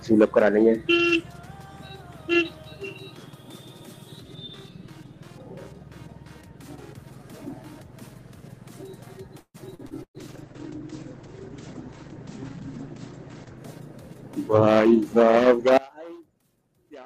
fill up करा लेंगे भाई साहब भाई क्या साउंड